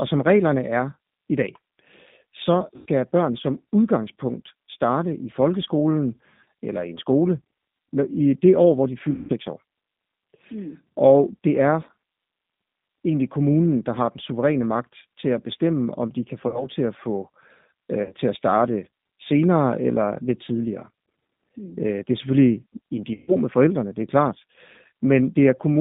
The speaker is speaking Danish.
Og som reglerne er i dag, så skal børn som udgangspunkt starte i folkeskolen eller i en skole i det år, hvor de fylder seks år. Mm. Og det er egentlig kommunen, der har den suveræne magt til at bestemme, om de kan få til at få øh, til at starte senere eller lidt tidligere. Mm. Øh, det er selvfølgelig en dialog med forældrene, det er klart, men det er